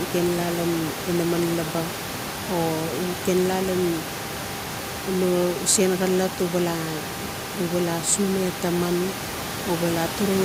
uke nla lan inaman lab o u ken la lan sen xolot uba la uba la sune taman uba la turungi